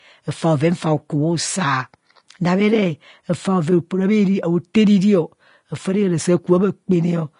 afaa bhoven fa ku bhusa, nameree afe, opọọ ra bhariri aota erini afe rehara saa ku bha kpana ọ.